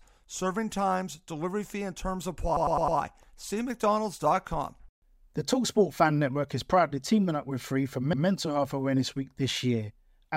Serving times, delivery fee, and terms apply. See McDonald's.com. The Talksport Fan Network is proudly teaming up with Free for Mental Health Awareness Week this year.